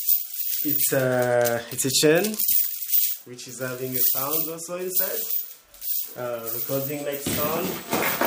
it's a uh, it's a chain which is having a sound also inside uh, recording like sound